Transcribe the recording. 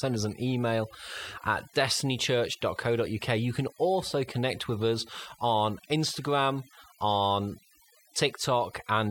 send us an email at destinychurch.co.uk. You can also connect with us on Instagram, on TikTok, and